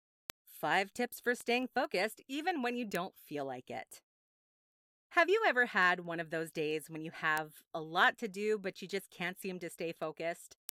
Five tips for staying focused even when you don't feel like it. Have you ever had one of those days when you have a lot to do, but you just can't seem to stay focused?